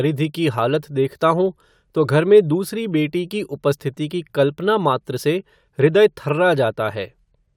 परिधि की हालत देखता हूं, तो घर में, दूसरी बेटी की उपस्थिति की कल्पना मात्र से, हृदय थर्रा जाता है